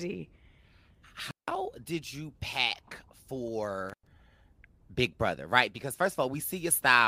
How did you pack for Big Brother, right? Because first of all, we see your style.